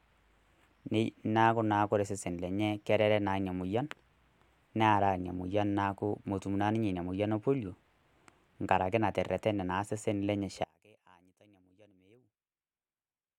neaku naa kore osesen lenye naa kerere ina moian, nearaa naa ina moyian neaku naa metum ninye ina moyian o Polio, nkaraki nateretena naa esesn lenye oshaake aanyita ina moyian meeu